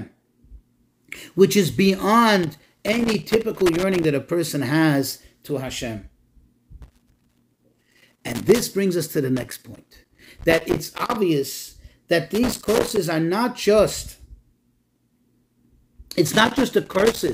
which is beyond any typical yearning that a person has to Hashem. And this brings us to the next point that it's obvious that these curses are not just it's not just the curses